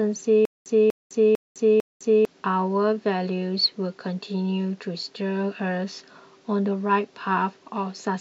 our values will continue to steer us on the right path of